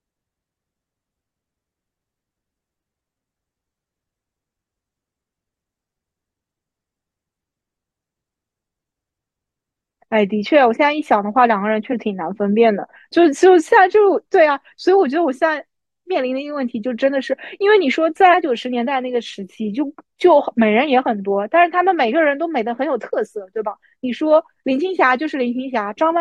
哎，的确，我现在一想的话，两个人确是挺难分辨的。就就现在就对啊，所以我觉得我现在面临的一个问题，就真的是因为你说在九十年代那个时期就，就美人也很多，但是他们每个人都美得很有特色，对吧？你说林青霞就是林青霞，张